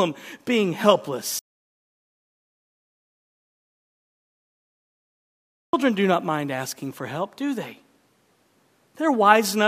being helpless. Children do not mind asking for help, do they? They're wise enough